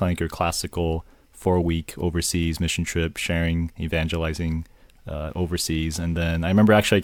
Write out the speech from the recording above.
kind of like your classical four week overseas mission trip, sharing, evangelizing uh, overseas. And then I remember actually I